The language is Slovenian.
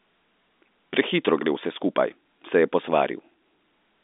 Prehitro gre vse skupaj, se je posvaril.